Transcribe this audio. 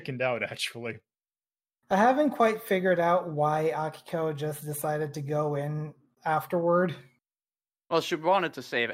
chickened out actually. I haven't quite figured out why Akiko just decided to go in afterward. Well, she wanted to save